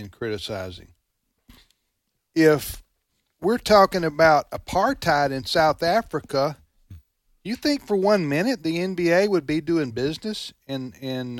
in criticizing. If we're talking about apartheid in South Africa you think for one minute the NBA would be doing business in in